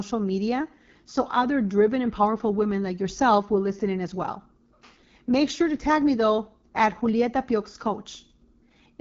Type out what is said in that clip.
media so other driven and powerful women like yourself will listen in as well. Make sure to tag me though at Julieta Piox Coach.